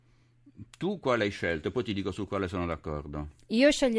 Tu quale hai scelto? E poi ti dico su quale sono d'accordo. Io sceglierei